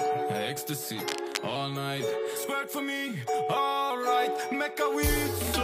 ecstasy all night Squirt for me, alright Make weed so